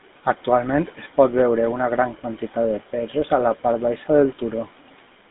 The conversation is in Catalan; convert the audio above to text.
Actualment es pot veure una gran quantitat de pedres a la part baixa del turó.